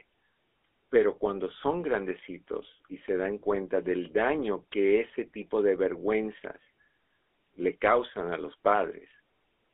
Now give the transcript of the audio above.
pero cuando son grandecitos y se dan cuenta del daño que ese tipo de vergüenzas le causan a los padres,